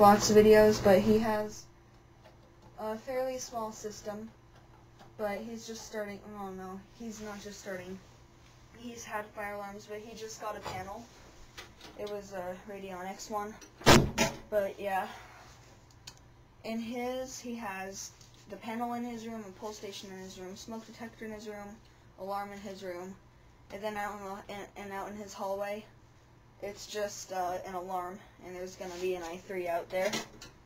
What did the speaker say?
Bot's videos, but he has a fairly small system, but he's just starting, Oh no, he's not just starting. He's had fire alarms, but he just got a panel. It was a Radionics one, but yeah. In his, he has the panel in his room, a pole station in his room, smoke detector in his room, alarm in his room, and then out in the, and out in his hallway. It's just uh, an alarm, and there's going to be an i3 out there.